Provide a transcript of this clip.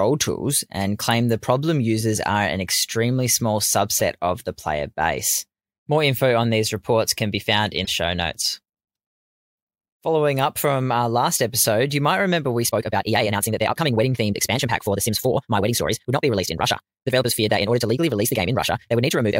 tools and claimed the problem users are an extremely small subset of the player base. More info on these reports can be found in show notes. Following up from our last episode, you might remember we spoke about EA announcing that their upcoming wedding themed expansion pack for The Sims 4, My Wedding Stories, would not be released in Russia. The developers feared that in order to legally release the game in Russia, they would need to remove